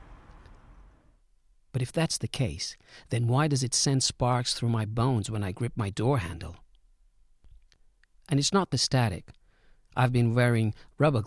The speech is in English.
but if that's the case, then why does it send sparks through my bones when I grip my door handle? And it's not the static. I've been wearing rubber